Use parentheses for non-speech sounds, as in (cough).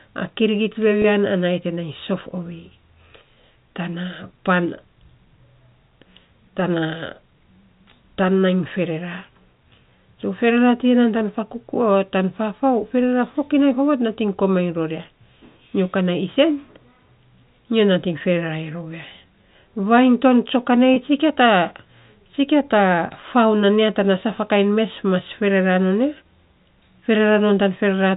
kirigit vevian ana ayei te nai sof ovei, tana pan tana pan nainy ferera so ferera tiya nan tan, (unintelligible) tan fafau, ferera fokinai faavot nating komainy ror ya. Nyo kan na isen nyo nating ferera iny rou ya. vainy ton tsokanei, tsikia ta tsikia ta fau nan ya tana saf a kain mes mas ferera non ya. Ferera non tan ferera